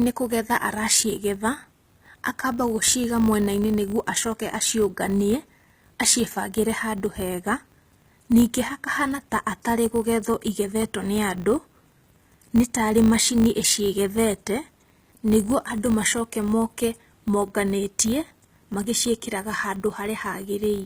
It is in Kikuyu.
nĩ kũgetha araciĩgetha, akamba gũciiga mwena-inĩ nĩgetha aciũnganie, aciĩbangĩre handũ hega. Ningĩ hakahana ta atarĩ kũgetho igethetwo nĩ andũ, nĩ tarĩ macini ĩciĩgethete, nĩguo andũ macoke moke maũnganĩtie, magĩciĩkĩraga handũ harĩa hagĩrĩire.